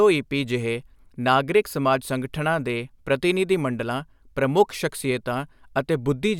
ਥਾਦੌਈਂਪੀ ਜਿਹੇ ਨਾਗਰਿਕ ਸਮਾਜ ਸੰਗਠਨਾਂ ਦੇ ਪ੍ਰਤੀਨਿਧੀ ਮੰਡਲਾਂ, ਪ੍ਰਮੁੱਖ ਸ਼ਖਸੀਅਤਾਂ ਅਤੇ ਬੁੱਧੀਜੀਵੀਆਂ